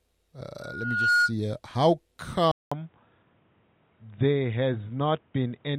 Uh, let me just see. Uh, how come there has not been any